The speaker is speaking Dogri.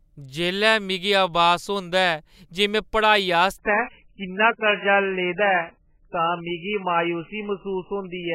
जेल्लै मिगी अभास होंदा ऐ जे में पढ़ाई आस्तै किन्ना कर्जा लेदा ऐ तां मिगी मायूसी मसूस होंदी